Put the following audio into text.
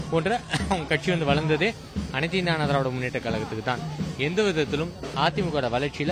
போன்ற அவங்க கட்சி வந்து வளர்ந்ததே அனைத்து இந்திய திராவிட முன்னேற்ற கழகத்துக்கு தான் எந்த விதத்திலும் அதிமுக வளர்ச்சியில்